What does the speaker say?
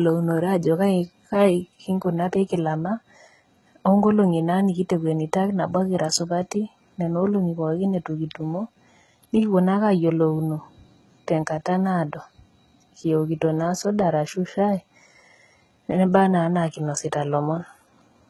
ayiolou kaikua lngolongi nikimina, nikipuo naa ayiolounye tenkata naado kiwokito suda arashu shai nebaa na anaa kinasita lomon.